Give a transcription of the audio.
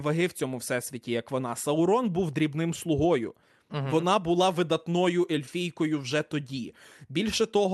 ваги в цьому всесвіті, як вона. Саурон був дрібним слугою. Угу. Вона була видатною ельфійкою вже тоді. Більше того,